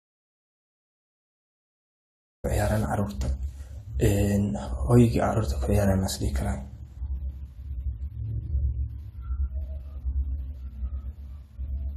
kuciyaaran caruurta, ee hoyga caruurta kuciyaaran is dihi karaa.